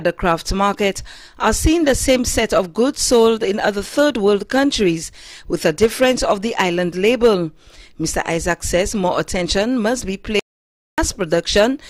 the craft market are seeing the same set of goods sold in other third world countries with a difference of the island label. Mr. Isaac says more attention must be placed mass production